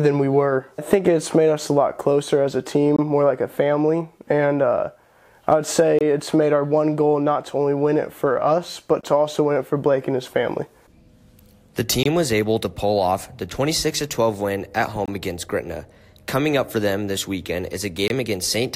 than we were. I think it's made us a lot closer as a team, more like a family, and uh, I would say it's made our one goal not to only win it for us, but to also win it for Blake and his family. The team was able to pull off the 26 12 win at home against Gretna. Coming up for them this weekend is a game against St.